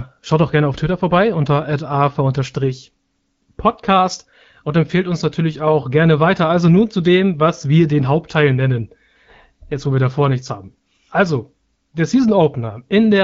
schaut doch gerne auf Twitter vorbei unter adafa-podcast und empfehlt uns natürlich auch gerne weiter. Also nun zu dem, was wir den Hauptteil nennen. Jetzt, wo wir davor nichts haben. Also, der Season Opener in der